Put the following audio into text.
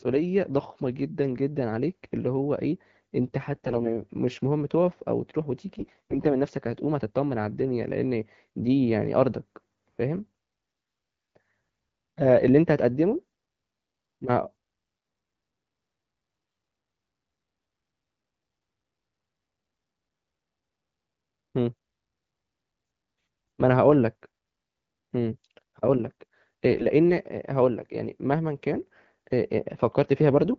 مسؤولية ضخمة جدا جدا عليك اللي هو ايه انت حتى لو م- مش مهم تقف او تروح وتيجي انت من نفسك هتقوم هتطمن على الدنيا لان دي يعني ارضك فاهم آه اللي انت هتقدمه ما, مم. ما انا هقول لك هقول لك إيه، لان آه، هقول لك يعني مهما كان آه، آه، فكرت فيها برضو